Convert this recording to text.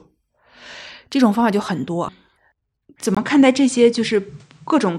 这种方法就很多。怎么看待这些就是？各种